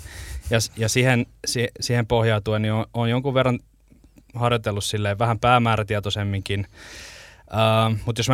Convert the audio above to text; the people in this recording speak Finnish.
ja, ja siihen, siihen pohjautuen niin on, on jonkun verran harjoitellut vähän päämäärätietoisemminkin. Uh, ähm, Mutta jos mä